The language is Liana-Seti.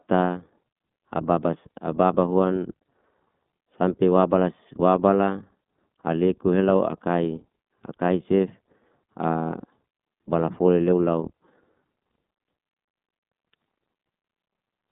aubata, ababas ababa huan sampe wabalas wabala ale kuhelao akai, akai sef bala foli leula.